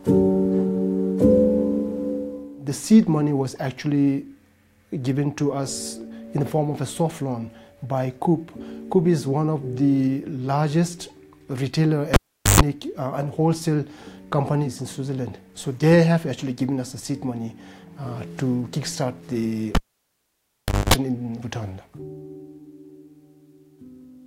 The seed money was actually given to us in the form of a soft loan by Coop. Coop is one of the largest retailer and organic uh, and wholesale companies in Switzerland. So they have actually given us the seed money uh, to kickstart the in Bhutan.